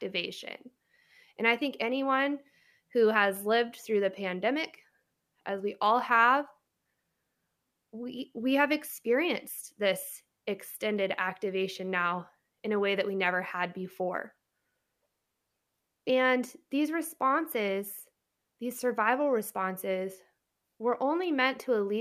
activation. And I think anyone who has lived through the pandemic as we all have, we we have experienced this extended activation now in a way that we never had before. And these responses, these survival responses, were only meant to